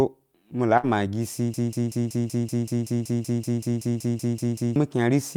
mi la magi si, mi kynari si,